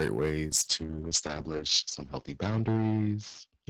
great ways to establish some healthy boundaries.